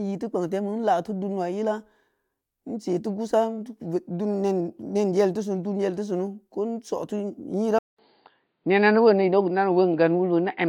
yin ti pkum tem in iāa ti duwa yillā in sey ti guusa dun nen yeltu suūnu ko nsū yira nen̄a nda wun du gan wulburu inda